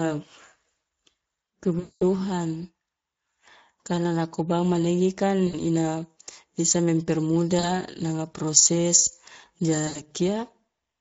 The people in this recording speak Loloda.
nanga kebutuhan karena nako bank manege kan ina bisa mempermudah nanga proses ja kia,